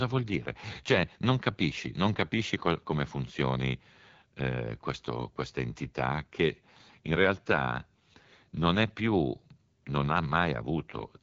vuol dire? Cioè, non capisci, non capisci co- come funzioni eh, questa entità che in realtà non è più, non ha mai avuto